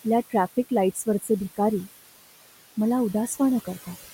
Traffic लाईट्सवरचे भिकारी मला उदासवाणं करतात.